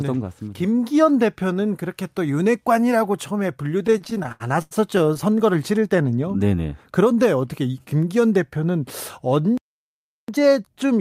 있었던 네. 것 같습니다. 김기현 대표는 그렇게 또 윤핵관이라고 처음에 분류되진 않았었죠. 선거를 치를 때는요. 네네. 그런데 어떻게 이 김기현 대표는 언제쯤 이렇게